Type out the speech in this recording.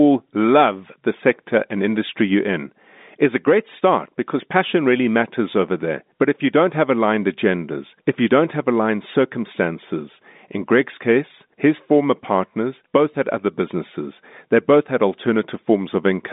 all love the sector and industry you're in is a great start because passion really matters over there. But if you don't have aligned agendas, if you don't have aligned circumstances, in Greg's case, his former partners both had other businesses. They both had alternative forms of income.